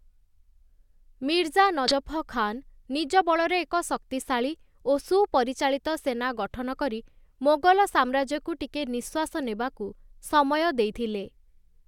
ମିର୍ଜା ନଜଫ ଖାନ, ନିଜ ବଳରେ ଏକ ଶକ୍ତିଶାଳୀ ଓ ସୁପରିଚାଳିତ ସେନା ଗଠନ କରି ମୋଗଲ ସାମ୍ରାଜ୍ୟକୁ ଟିକେ ନିଶ୍ୱାସ ନେବାକୁ ସମୟ ଦେଇଥିଲେ ।